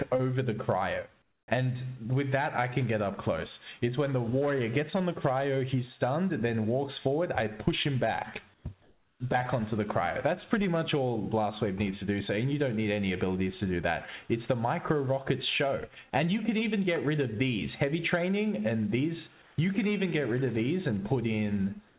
over the cryo and with that, I can get up close. It's when the warrior gets on the cryo, he's stunned, then walks forward, I push him back. Back onto the cryo. That's pretty much all Blast Wave needs to do, so and you don't need any abilities to do that. It's the micro rockets show. And you can even get rid of these. Heavy training and these. You can even get rid of these and put in